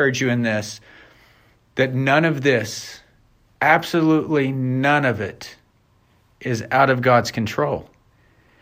encourage you in this that none of this absolutely none of it is out of God's control.